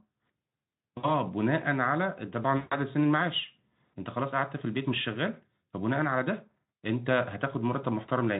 اه بناء على طبعا بعد سن المعاش انت خلاص قعدت في البيت مش شغال فبناء على ده انت هتاخد مرتب محترم لان